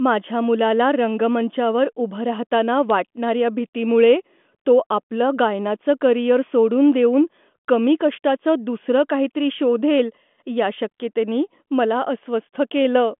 माझ्या मुलाला रंगमंचावर उभं राहताना वाटणाऱ्या भीतीमुळे, तो आपलं गायनाचं करिअर सोडून देऊन कमी कष्टाचं दुसरं काहीतरी शोधेल या शक्यतेनी मला अस्वस्थ केलं.